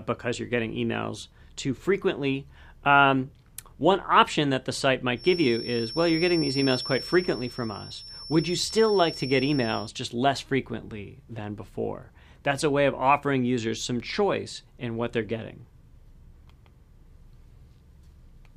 because you're getting emails too frequently, um, one option that the site might give you is well, you're getting these emails quite frequently from us. Would you still like to get emails just less frequently than before? That's a way of offering users some choice in what they're getting.